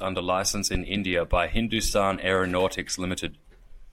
under licence in India by Hindustan Aeronautics Limited.